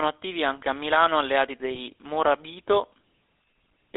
attivi anche a Milano, alleati dei Morabito e